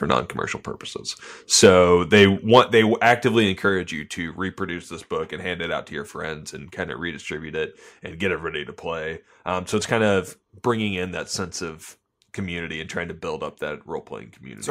for non-commercial purposes. So they want they actively encourage you to reproduce this book and hand it out to your friends and kind of redistribute it and get everybody to play. Um, so it's kind of bringing in that sense of community and trying to build up that role playing community.